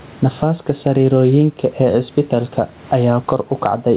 Nafaska sariirooyinka ee isbitaalka ayaa kor u kacday.